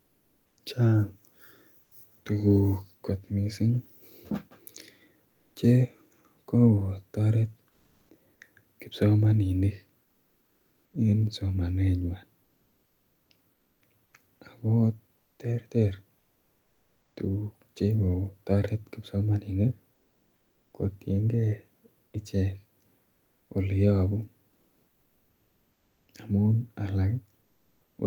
Chang tukuk kot missing che kokotoret kipsomaninik eng somaneng'wany ako ter ter tukuk che ko toret kipsomaninik kotienkei ichek oleyopu amun alak